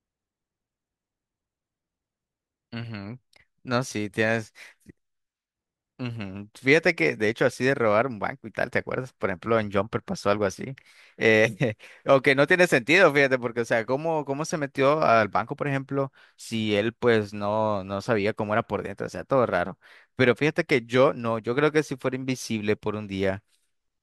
ujú. No, sí, tienes. Ujú. Fíjate que, de hecho, así de robar un banco y tal, ¿te acuerdas? Por ejemplo, en Jumper pasó algo así. Eh, aunque no tiene sentido, fíjate, porque, o sea, ¿cómo, cómo se metió al banco, por ejemplo, si él, pues, no, no sabía cómo era por dentro? O sea, todo raro. Pero fíjate que yo, no, yo creo que si fuera invisible por un día,